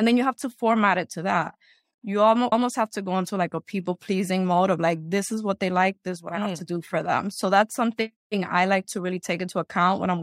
And then you have to format it to that. You almost have to go into like a people pleasing mode of like, this is what they like, this is what I have mm. to do for them. So that's something I like to really take into account when I'm